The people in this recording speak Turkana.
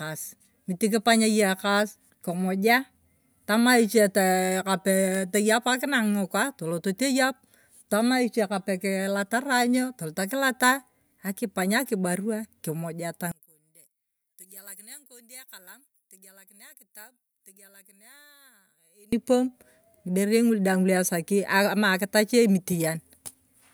ekasi kumuja tama ichie tee kapee teyepakihai ng'ikwaa tolot toyep tama ichie kapee kilatarai ny'o tolot kilata akipang akibaruwa kimujeta ng'ikon de togelakinia ng'ikon de ekalam. togelekinia akitab. togelakinia aaa enipom ng'iberei ng'ulu daang lu esaki ama akitach emutiam sh sh shs sh.